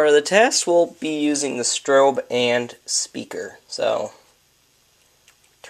of the test, we'll be using the strobe and speaker. So,